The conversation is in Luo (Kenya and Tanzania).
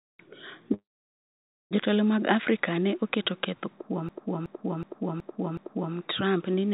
Jotelo mag Afrika ne oketo ketho kuom Trump ni